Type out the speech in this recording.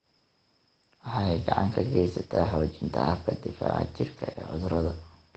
Waxay gacan ka geysataa xoojinta habka difaaca jirka ee cudurrada.